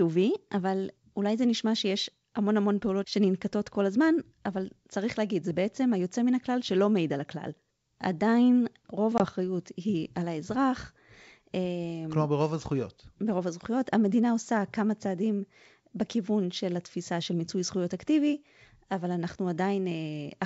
חיובי, אבל אולי זה נשמע שיש המון המון פעולות שננקטות כל הזמן, אבל צריך להגיד, זה בעצם היוצא מן הכלל שלא מעיד על הכלל. עדיין רוב האחריות היא על האזרח. אה, כלומר, ברוב הזכויות. ברוב הזכויות. המדינה עושה כמה צעדים בכיוון של התפיסה של מיצוי זכויות אקטיבי, אבל אנחנו עדיין, אה,